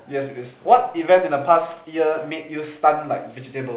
yes it is what event in the past year make you stun like vegetable